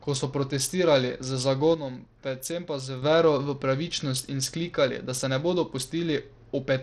Ko so protestirali, z zagonom, predvsem pa z vero v pravičnost in vzklikali, da se ne bodo pustili